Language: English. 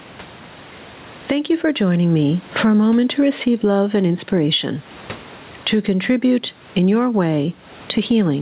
Thank you for joining me for a moment to receive love and inspiration, to contribute in your way to healing,